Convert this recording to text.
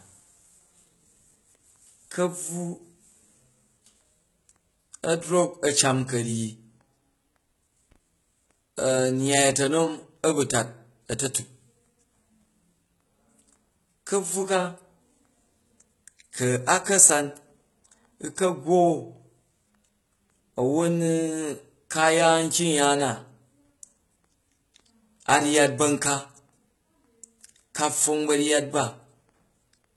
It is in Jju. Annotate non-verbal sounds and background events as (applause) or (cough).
Ka̱bvu a drok a cam ka̱ryi, (hesitation) nyai a̱ta̱nom a̱ ba tat a̱ta̱kuk, ka̱bvu ka, ku a ka̱ san u ka̱ goo, a won ni ka ya nkying ya na a nyya ba̱nka, ka pfong ba̱ryyat ba